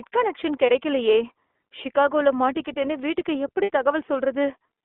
Net connection கெடைக்கலயே... சிக்காகோல மாட்டிக்கிட்டேன்னு வீட்டுக்கு எப்படி தகவல் சொல்றது?